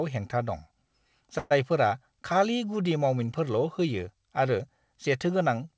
हेंथा दं, जायफोरा खालि गुदि मावमिनफोरल' होयो आरो जेथोगोनां